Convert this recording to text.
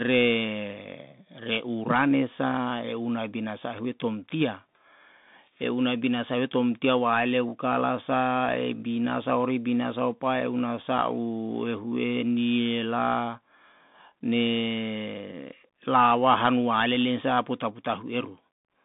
re reurane sa e una binasa ehue tomtia, e una binasae tomtia waele ukala sa e binasa ori binasa opae una sa'u ehu niela ne lawahan waele leinsa pota pota hu eru.